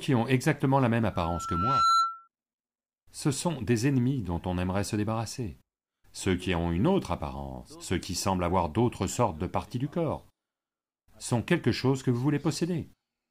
qui ont exactement la même apparence que moi ce sont des ennemis dont on aimerait se débarrasser, ceux qui ont une autre apparence, ceux qui semblent avoir d'autres sortes de parties du corps, sont quelque chose que vous voulez posséder.